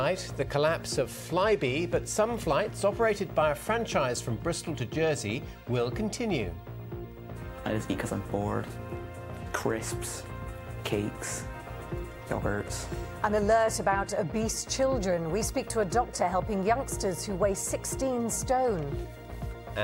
tonight the collapse of Flybe, but some flights operated by a franchise from Bristol to Jersey will continue. I just eat because I'm bored. Crisps, cakes, Yogurts. An alert about obese children. We speak to a doctor helping youngsters who weigh 16 stone.